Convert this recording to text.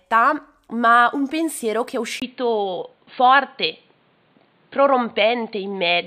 ma un pensiero che è uscito forte, prorompente in me